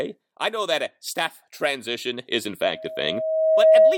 I know that a staff transition is in fact a thing, but at